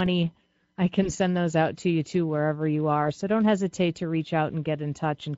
20, I can send those out to you too, wherever you are. So don't hesitate to reach out and get in touch and